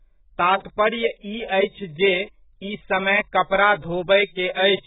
तात्पर्य ई अछि जे ई समय कपड़ा धोबय के अछि।